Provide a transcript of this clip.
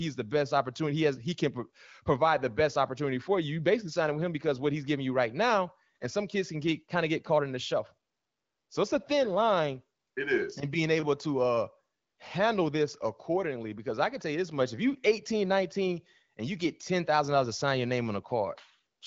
he's the best opportunity, he has he can provide the best opportunity for you. You basically signing with him because what he's giving you right now, and some kids can get kind of get caught in the shuffle. So it's a thin line. It is, and being able to uh handle this accordingly because I can tell you this much: if you 18, 19, and you get ten thousand dollars to sign your name on a card,